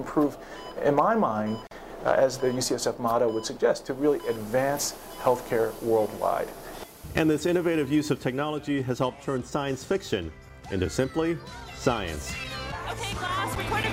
improve, in my mind, uh, as the UCSF motto would suggest, to really advance healthcare worldwide. And this innovative use of technology has helped turn science fiction into simply science. Okay, Glass, record a